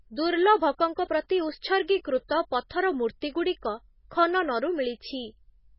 ଦୁର୍ଲଭକଙ୍କ ପ୍ରତି ଉତ୍ସର୍ଗୀକୃତ ପଥର ମୂର୍ତ୍ତିଗୁଡ଼ିକ ଖନନରୁ ମିଳିଛି ।